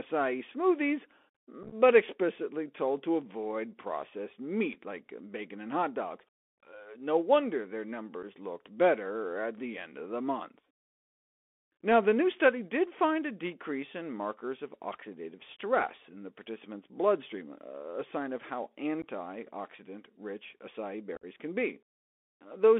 acai smoothies, but explicitly told to avoid processed meat, like bacon and hot dogs, uh, no wonder their numbers looked better at the end of the month. Now, the new study did find a decrease in markers of oxidative stress in the participants' bloodstream, a sign of how antioxidant-rich acai berries can be. Uh, those